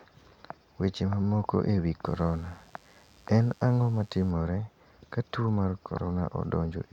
Weche mamoko e wi korona:En ang`o ma timore ka tuo mar korona odonjo